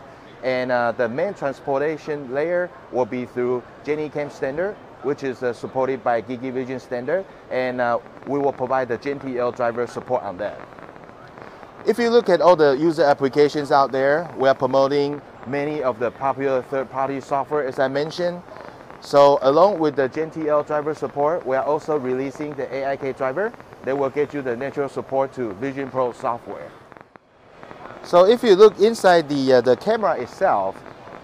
And uh, the main transportation layer will be through GenICam standard, which is uh, supported by GigE Vision standard. And uh, we will provide the GenTL driver support on that. If you look at all the user applications out there, we are promoting many of the popular third-party software, as I mentioned. So along with the GenTL driver support, we are also releasing the AIK driver, they will get you the natural support to Vision Pro software. So if you look inside the, uh, the camera itself,